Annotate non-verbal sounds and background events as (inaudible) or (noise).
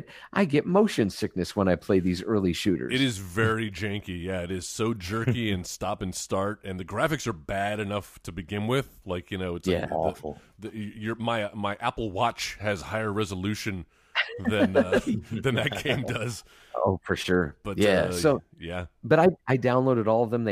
I get motion sickness when I play these early shooters. It is (laughs) very janky. Yeah, it is so jerky and stop and start, and the graphics are bad enough to begin with. Like you know, it's yeah, like, awful. The, the, your my my Apple Watch has higher resolution than uh, (laughs) than that game does. Oh, for sure. But yeah, uh, so yeah. But I I downloaded all of them. They